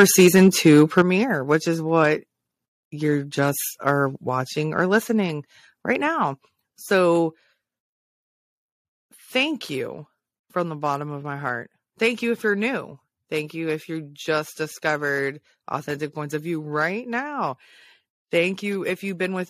season two premiere, which is what you just are watching or listening right now. So thank you from the bottom of my heart. Thank you if you're new. Thank you if you just discovered authentic points of view right now. Thank you if you've been with